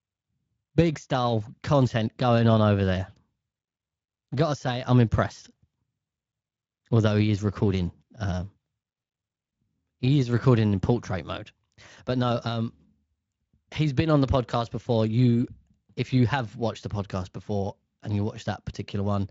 Big style content going on over there. Gotta say, I'm impressed. Although he is recording, uh, he is recording in portrait mode. But no, um, he's been on the podcast before. You, if you have watched the podcast before and you watched that particular one,